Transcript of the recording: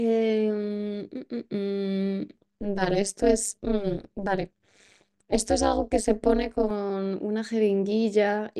em, mm, mm, mm. Vale, esto es... mm, vale. Esto es algo que se pone con una jeringuilla